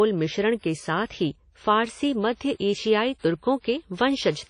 मिश्रण के साथ ही फ़ारसी मध्य एशियाई तुर्कों के वंशज